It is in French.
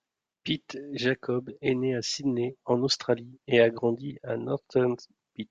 Pete Jacobs est né à Sydney en Australie et a grandi à Northern